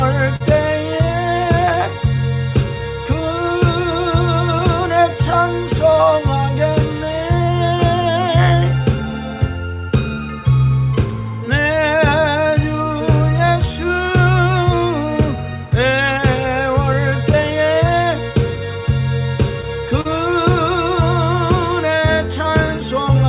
yoldan sona gel